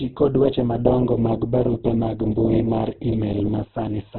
kod weche madongo mag barupe mag mbui mar email ma sani